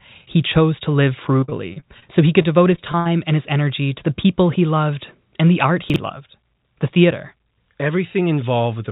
he chose to live frugally, so he could devote his time and his energy to the people he loved and the art he loved, the theater everything involved with the